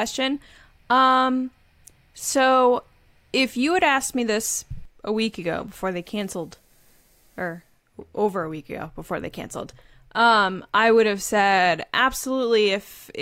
question. Um, so, if you had asked me this a week ago before they canceled, or over a week ago before they canceled, um, I would have said absolutely if